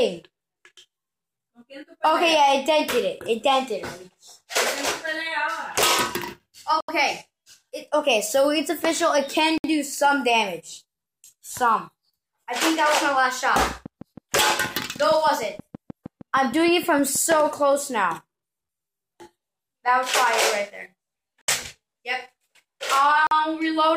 Okay, yeah, it dented it. It dented it. Okay. It, okay, so it's official. It can do some damage. Some. I think that was my last shot. No, it wasn't. I'm doing it from so close now. That was fire right there. Yep. I'll reload